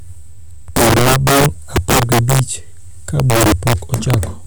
parna bang aparga bich ka bura pok ochako